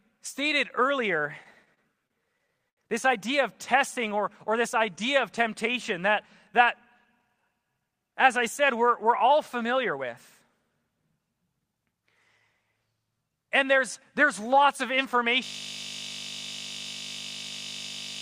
stated earlier, this idea of testing or, or this idea of temptation that, that as I said, we're, we're all familiar with. And there's, there's lots of information